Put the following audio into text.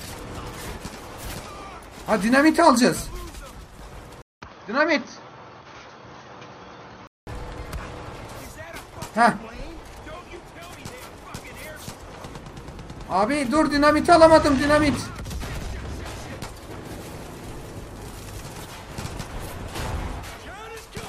Ha dinamit alacağız. Dinamit. Ha. Abi dur dinamit alamadım dinamit.